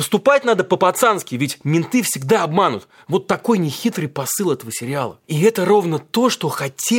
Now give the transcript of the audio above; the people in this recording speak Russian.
Поступать надо по-пацански, ведь менты всегда обманут. Вот такой нехитрый посыл этого сериала. И это ровно то, что хотели